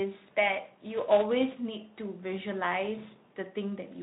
is that you always need to visualize the thing that you